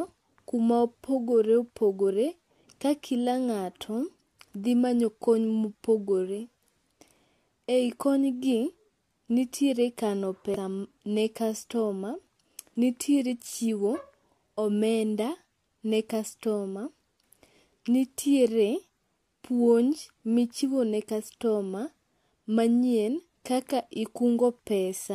kuma opogore opogore ka kila ng'ato dhi manyo kony mopogore. E i konygi nitiere kano pesa ne kastoma, nitiere chiwo omenda ne kastoma, nitiere puonj michiwo ne kastoma manyien kaka ikungo pesa